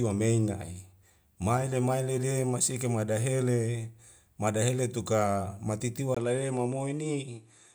meinya'e mai le mai lele masi ikan madahele madahele tuka matitiwa la e mamoi ni